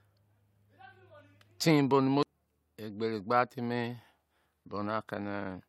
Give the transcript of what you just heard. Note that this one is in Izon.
tịn bonimi, egberii gba timi bo na kimi